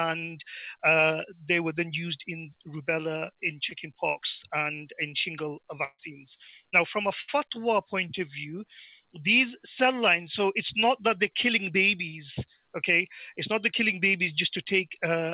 and uh, they were then used in rubella, in chickenpox and in shingle vaccines. Now, from a fatwa point of view, these cell lines, so it's not that they're killing babies okay it's not the killing babies just to take uh,